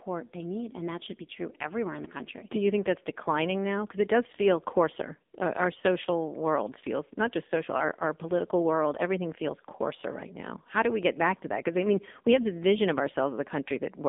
they need. And that should be true everywhere in the country. Do you think that's declining now? Because it does feel coarser. Uh, our social world feels, not just social, our, our political world, everything feels coarser right now. How do we get back to that? Because I mean, we have this vision of ourselves as a country that